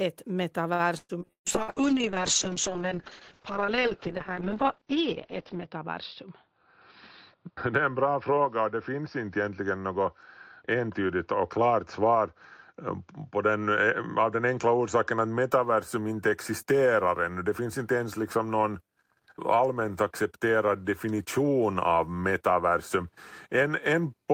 ett metaversum är. Du sa universum som en parallell till det här, men vad är ett metaversum? Det är en bra fråga och det finns inte egentligen något entydigt och klart svar eh, på den, eh, av den enkla orsaken att metaversum inte existerar ännu. Det finns inte ens liksom någon allmänt accepterad definition av metaversum. En, en